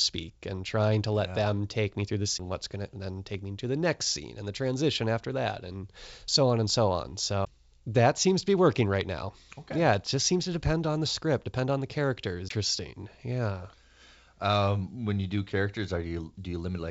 speak and trying to let yeah. them take me through the and what's going to then take me to the next scene and the transition after that and so on and so on. So that seems to be working right now. Okay. Yeah, it just seems to depend on the script, depend on the characters. interesting. Yeah. Um, when you do characters, are you do you limit like